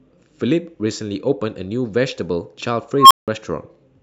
Felipe recently opened A New Vegetable Jalfrezi Restaurant